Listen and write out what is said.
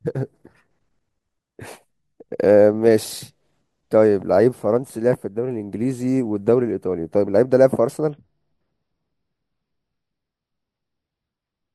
آه ماشي طيب لعيب فرنسي لعب في الدوري الانجليزي والدوري الايطالي طيب اللعيب ده لعب في ارسنال